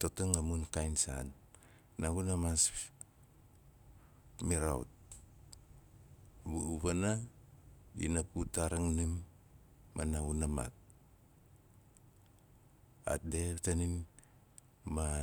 kaain saan. Naaguna maas miraaut. U- u- wana, dina put taarang nim ma naaguna maat man